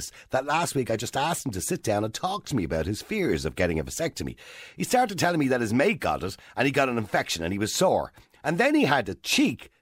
that last week I just asked him to sit down and talk to me about his fears of getting a vasectomy. He started telling me that his mate got it, and he got an infection, and he was sore. And then he had the cheek